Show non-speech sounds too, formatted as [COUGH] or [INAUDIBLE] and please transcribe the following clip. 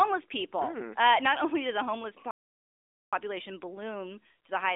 homeless people. Mm. Uh, not [LAUGHS] only did the homeless population balloon to the highest